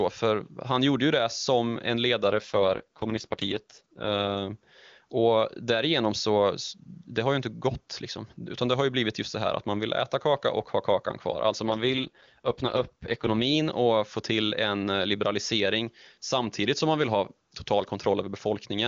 då, för han gjorde ju det som en ledare för kommunistpartiet. Eh, och därigenom så, det har ju inte gått liksom. Utan det har ju blivit just det här att man vill äta kaka och ha kakan kvar. Alltså man vill öppna upp ekonomin och få till en liberalisering samtidigt som man vill ha total kontroll över befolkningen.